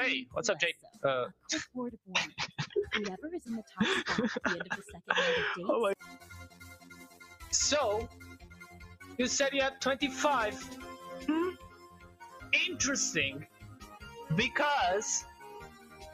Ray, what's up, Jake? So. Uh. A quick word of warning. Whoever is in the top spot at the end of the second round of dates. Oh my. So, you said you had 25. Hmm? Interesting. Because